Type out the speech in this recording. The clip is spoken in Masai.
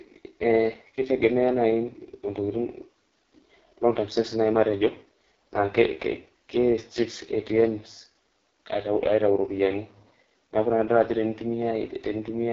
kitegemea naaji ntokitin steps naaji matejo e ATMs aaitayu iropiyiani naa kerestrict naaji alang